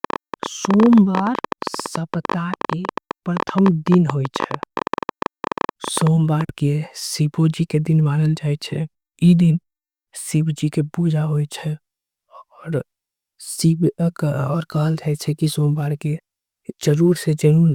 सोमवार सप्ताह के प्रथम दिन होई छे सोमवार। के शिवजी के दिन मानल जाई छे ई दिन शिव। जी के पूजा होई छे ई दिन कहे जाय छे। की सोमवार के जरूर